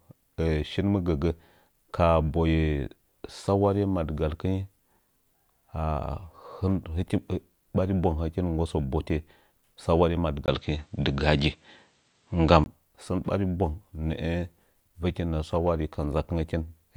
shin mɨ gəgə ka boye saware madgalkəin hɨn ɓari bwang hɨkɨn mɨng gossə saware madgalkəing hɨn ɓari bwang hɨkin mɨ ng gossə saware madgalkəin dɨga agi nggni sən barn bwang nə'ə vəkunnə sawarikɨn ndza kɨngəkin